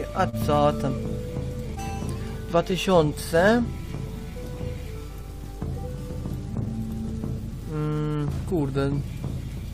A co tam? 2000. Mm, kurde.